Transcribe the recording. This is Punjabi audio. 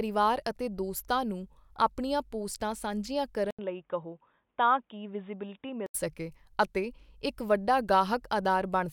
ਪਰਿਵਾਰ ਅਤੇ ਦੋਸਤਾਂ ਨੂੰ ਆਪਣੀਆਂ ਪੋਸਟਾਂ ਸਾਂਝੀਆਂ ਕਰਨ ਲਈ ਕਹੋ ਤਾਂ ਕਿ ਵਿਜ਼ੀਬਿਲਟੀ ਮਿਲ ਸਕੇ ਅਤੇ ਇੱਕ ਵੱਡਾ ਗਾਹਕ ਅਧਾਰ ਬਣ